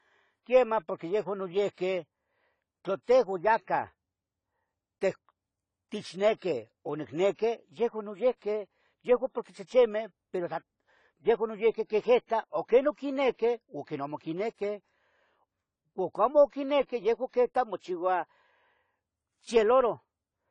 quiemah porque yehoun noyihqui tlo tehoun yacah. teh, tichnequi o nicnequi yehuon noyihqui, yehoun porque. chichimeh, pero tlo yehoun noyohquih quinyitah uquinon. quineque, uquino amo quinequeh ucamo quinequih yehuon. quietah mochiua chieloro